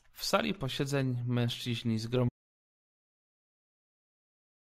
"W sali posiedzeń mężczyźni zgromadzili